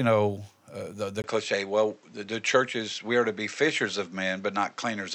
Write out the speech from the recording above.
know, uh, the, the cliche, well, the, the church is we are to be fishers of men, but not cleaners